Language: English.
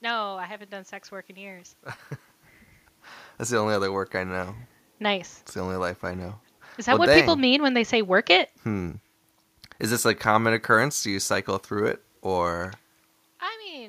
No, I haven't done sex work in years. That's the only other work I know. Nice. It's the only life I know. Is that well, what dang. people mean when they say work it? Hmm. Is this a common occurrence? Do you cycle through it? or I mean,